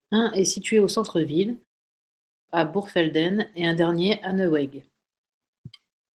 Un est situé au centre-ville, à Bourgfelden et un dernier à Neuweg.